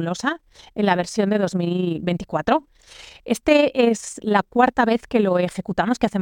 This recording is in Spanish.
Nebulosa en la versión de 2024. Este es la cuarta vez que lo ejecutamos, que hacemos